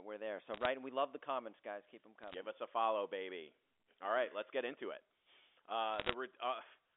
we're there. So right, and we love the comments, guys. Keep them coming. Give us a follow, baby. All right, let's get into it. Uh, the re- uh,